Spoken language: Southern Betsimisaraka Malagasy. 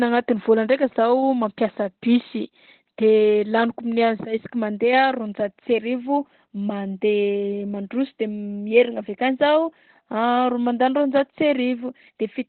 agnatin'ny vôlan-draika zaho mampiasa bus, de laniko amin'ny a- za isaka mandeha roanjato sy arivo mandeha mandroso de miherigna avy akany zaho ro- mandany roanjato sy arivo. De